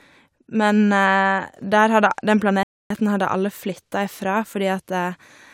Men der hadde den planeten hadde alle flytta ifra fordi at